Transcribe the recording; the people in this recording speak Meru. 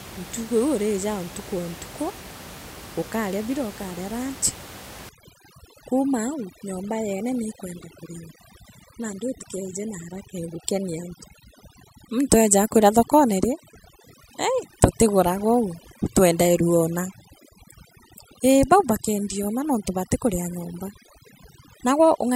ntuku iu uriija oo ntuku oo ntuku ukaria biria akaria lunch, kuuma au nyomba yeene niikwenda kuriwa nandi utikeeje na araka ya gukeria antu, muntu eeja akwira thokone rii aaii tutiguranga ou twendairua u ii bau bakenendia uuna nontu batikuria nyomba, naagwe ung’ani